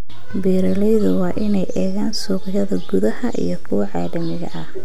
Beeralayda waa inay eegaan suuqyada gudaha iyo kuwa caalamiga ah.